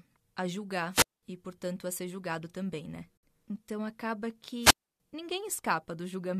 a julgar e, portanto, a ser julgado também, né? Então acaba que ninguém escapa dos